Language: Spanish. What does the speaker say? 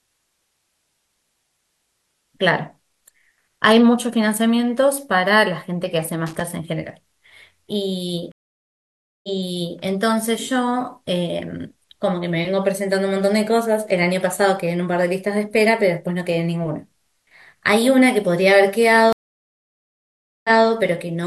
claro. Hay muchos financiamientos para la gente que hace másters en general. Y entonces yo, eh, como que me vengo presentando un montón de cosas, el año pasado quedé en un par de listas de espera, pero después no quedé en ninguna. Hay una que podría haber quedado, pero que